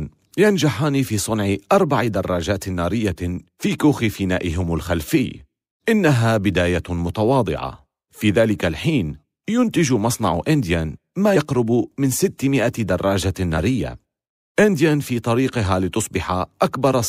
ينجحان في صنع أربع دراجات نارية في كوخ فنائهم الخلفي إنها بداية متواضعة في ذلك الحين ينتج مصنع إنديان ما يقرب من 600 دراجة نارية. إنديان في طريقها لتصبح أكبر